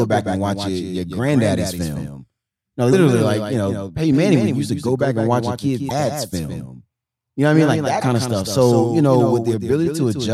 they'll go back and watch your, your granddaddy's film. No, literally, like you know, Peyton Manning, we used to go back and watch a kid's dad's film. You know what I mean, like that kind of stuff. So you know, with the ability to adjust